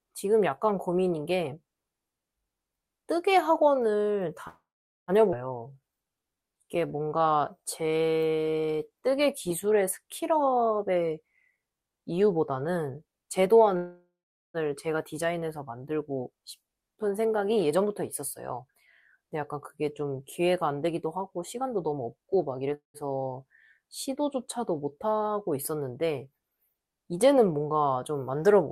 지금 약간 고민인 게 뜨개 학원을 다녀볼까 봐요. 이게 뭔가 제 뜨개 기술의 스킬업의 이유보다는 제 도안을 제가 디자인해서 만들고 싶은 생각이 예전부터 있었어요. 근데 약간 그게 좀 기회가 안 되기도 하고 시간도 너무 없고 막 이래서 시도조차도 못하고 있었는데 이제는 뭔가 좀 만들어 보고